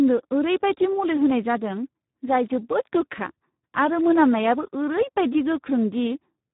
आंनो ओरैबायदि मुलि होनाय जादों जाय जोबोद गोखा आरो मोनामनायाबो ओरैबादि गोख्रों दि